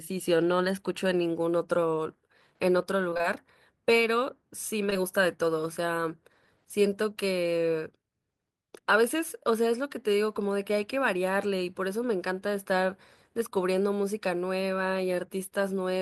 ejercicio. No la escucho en ningún otro, en otro lugar, pero sí me gusta de todo. O sea, siento que a veces, o sea, es lo que te digo, como de que hay que variarle y por eso me encanta estar descubriendo música nueva y artistas